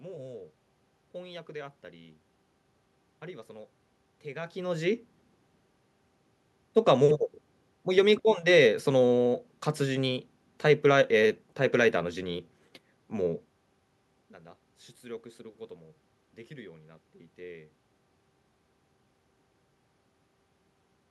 もう翻訳であったり、あるいはその手書きの字とかも、もう読み込んで、その活字にタイプライ、えータイプライターの字に、もう、なんだ、出力することもできるようになっていて、